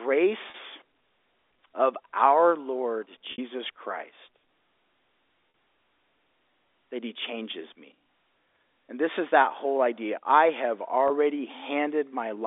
grace of our Lord Jesus Christ, that he changes me. And this is that whole idea. I have already handed my